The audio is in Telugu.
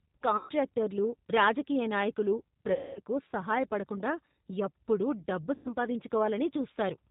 కాంట్రాక్టర్లు, రాజకీయ నాయకులు ప్రజలకు సహాయ పడకుండా ఎప్పుడూ డబ్బు సంపాదించుకోవాలనే చూస్తారు.